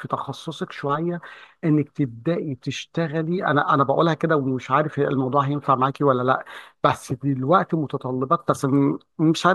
في تخصصك شويه انك تبداي تشتغلي انا انا بقولها كده ومش عارف الموضوع هينفع معاكي ولا لا بس دلوقتي متطلبات بس م- مش عارف